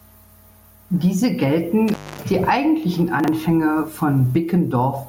Diese gelten die eigentlichen Anfänge von Bickendorf